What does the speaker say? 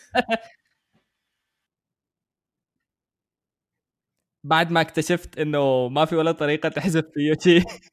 بعد ما اكتشفت انه ما في ولا طريقه تحذف فيه شيء